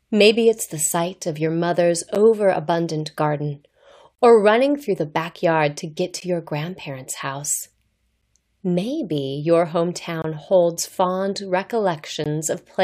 Maybe it's the sight of your mother's overabundant garden, or running through the backyard to get to your grandparents' house. Maybe your hometown holds fond recollections of